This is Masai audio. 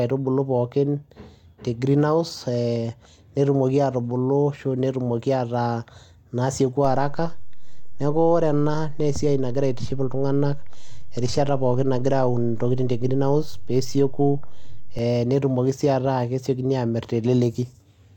inkaitubulu pookin te greenhouse netumoki aatubulu ashu netumoki ataa inaasioku araka. Neeku wore ena naa esiai nakira aitiship iltunganak erishata pookin nakira aun intokitin te greenhouse pee esioku, netumoki sii ataa kesiokini aamir teleleki.